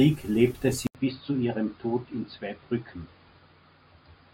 Krieg lebte sie bis zu ihrem Tod in Zweibrücken.